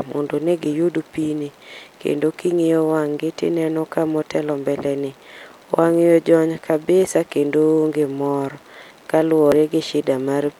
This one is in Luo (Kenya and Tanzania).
mondo ne giyud pii ni kendo king'iyo wang' gi ti neno ka motelo mbele ni wang'e ojony kabisa kendo oonge mor kaluwore gi shida mar